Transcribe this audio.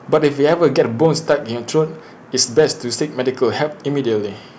but if you ever get A bone stuck in your throat it's best to seek medical help immediately